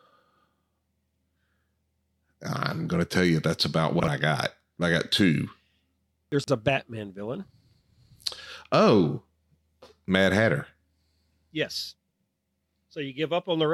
I'm going to tell you that's about what I got. I got two. There's a Batman villain. Oh, Mad Hatter. Yes. So you give up on the